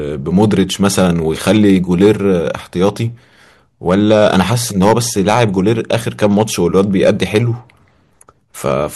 ب... بمودريتش مثلا ويخلي جولير اه، احتياطي ولا انا حاسس ان هو بس لاعب جولير اخر كام ماتش والواد بيأدي حلو ف...